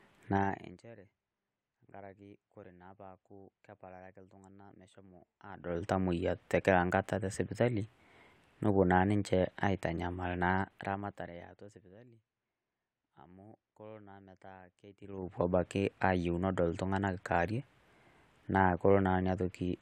naa nchere tengaraki oree naa peeku kepalari iltungana moshomo adol itamoyia tengirakata esipitali nepuo naa ninche aitanyamal naa eramatare eatuo e sipitali amu keloo naa ometaa keti rules ebaki keyiou nedol iltungana kaarie naa kelo naa nepiki